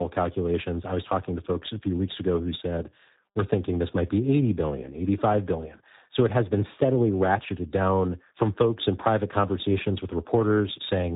calculations. I was talking to folks a few weeks ago who said, we're thinking this might be 80 billion, 85 billion. So it has been steadily ratcheted down from folks in private conversations with reporters saying